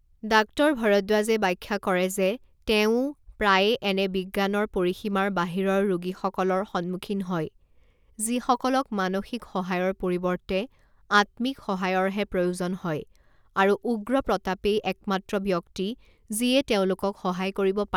doctor ভৰদ্বাজে ব্যাখ্যা কৰে যে তেওঁও প্ৰায়ে এনে বিজ্ঞানৰ পৰিসীমাৰ বাহিৰৰ ৰোগীসকলৰ সন্মুখীন হয় যিসকলক মানসিক সহায়ৰ পৰিৱৰ্তে আত্মিক সহায়ৰহে প্ৰয়োজন হয় আৰু উগ্ৰ প্ৰতাপেই একমাত্ৰ ব্যক্তি যিয়ে তেওঁলোকক সহায় কৰিব